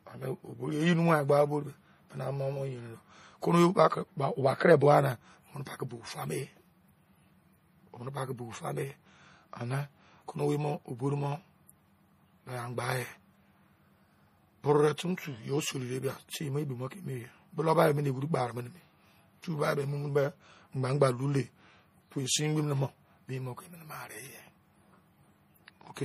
ne iye numu ghan gba oborri ipina mo mo yerin do koro ba kere mu ne omene paike bi fa me a ane konowei mo obori me angbaye buroro ton ton yo seri de ba sei mo ebi mo ke emi ye bulou ba emi wiri kpo arẹ mene ye tu wa mo be magba lule pu msingbi mo be mo ke mene mo are ye mo ke